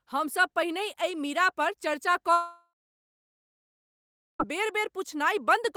हमसब पहिनेहि एहि मीरा पर चर्चा कऽ बेर बेर पुछनाइ बन्द